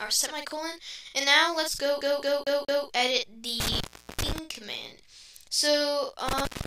our semicolon. And now let's go edit the command. So